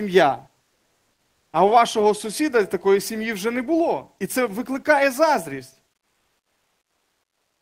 сім'я, а у вашого сусіда такої сім'ї вже не було. І це викликає заздрість.